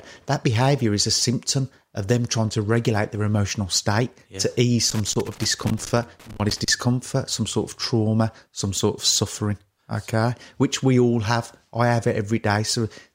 that behavior is a symptom of them trying to regulate their emotional state yeah. to ease some sort of discomfort. And what is discomfort? Some sort of trauma, some sort of suffering. Okay. Which we all have. I have it every day. So